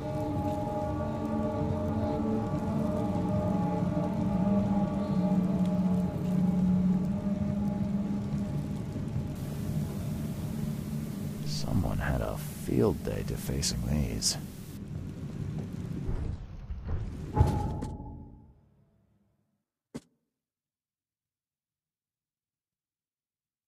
to facing these.